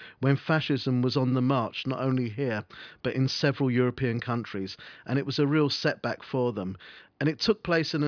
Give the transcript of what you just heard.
when fascism was on the march, not only here, but in several European countries. And it was a real setback for them. And it took place in